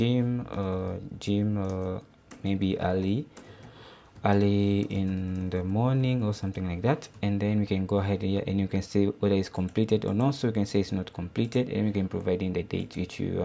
gym uh, gym uh, maybe Ali early in the morning or something like that and then we can go ahead here and you can see whether it's completed or not so you can say it's not completed and we can provide in the date which you